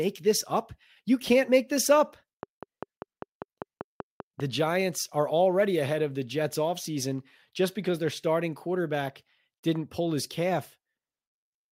make this up? You can't make this up. The Giants are already ahead of the Jets offseason just because their starting quarterback didn't pull his calf